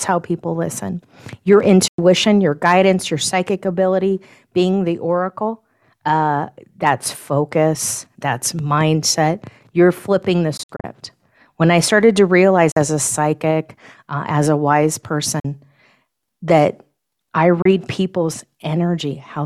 how people listen. Your intuition, your guidance, your psychic ability, being the oracle, uh, that's focus, that's mindset. You're flipping the script. When I started to realize as a psychic, uh, as a wise person, that I read people's energy, how